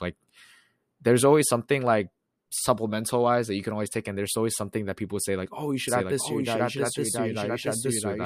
Like there's always something like supplemental wise that you can always take and there's always something that people say like oh you should add this to your diet you should add this to your diet you should add this to your diet